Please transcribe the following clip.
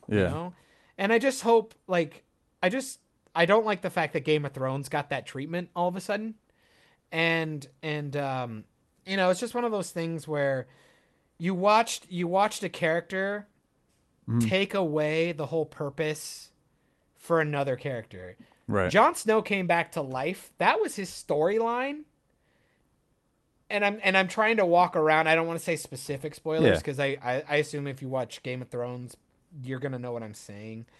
Yeah. You know? And I just hope like I just I don't like the fact that Game of Thrones got that treatment all of a sudden, and and um, you know, it's just one of those things where you watched you watched a character mm. take away the whole purpose for another character. Right. Jon Snow came back to life. That was his storyline. And I'm and I'm trying to walk around. I don't want to say specific spoilers because yeah. I, I I assume if you watch Game of Thrones, you're gonna know what I'm saying